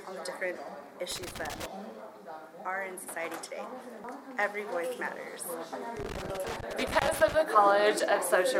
on the different issues that are in society today. Every voice matters. Because of the College of Social